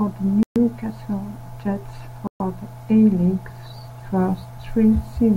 for the Newcastle Jets for the A-League's first three seasons.